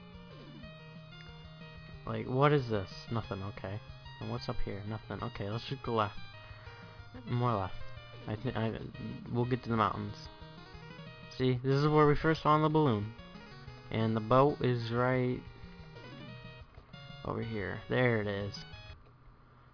Like, what is this? Nothing, okay. And what's up here? Nothing. Okay, let's just go left. More left. I think I we'll get to the mountains. See, this is where we first found the balloon. And the boat is right over here. There it is.